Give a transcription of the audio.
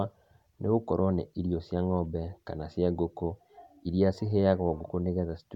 nĩgũkorwo nĩ irio cia ngombe kana ngũkũ iria ciheagwo ngũku nĩgetha